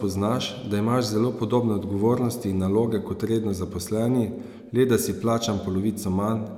spoznaš, da imaš zelo podobne odgovornosti in naloge kot redno zaposleni, le da si plačan polovico manj,